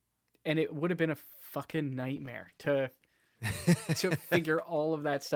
and it would have been a fucking nightmare to to figure all of that